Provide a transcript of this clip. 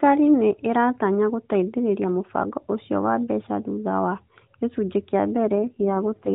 nĩ ĩratanya gũteithĩrĩria mũbango ũcio na mbeca thutha wa gĩcunjĩ kĩa mbere gĩa